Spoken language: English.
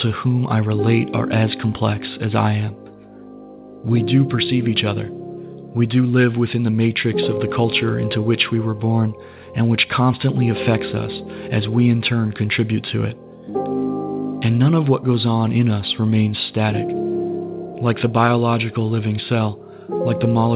to whom I relate are as complex as I am. We do perceive each other. We do live within the matrix of the culture into which we were born and which constantly affects us as we in turn contribute to it. And none of what goes on in us remains static. Like the biological living cell, like the